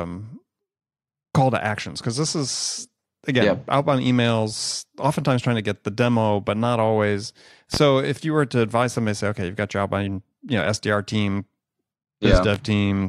um, call to actions because this is again yeah. outbound emails. Oftentimes trying to get the demo, but not always. So if you were to advise somebody, say, okay, you've got your outbound, you know, SDR team, biz yeah. dev team,